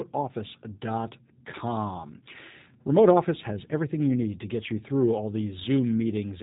shopremoteoffice.com. Remote Office has everything you need to get you through all these Zoom meetings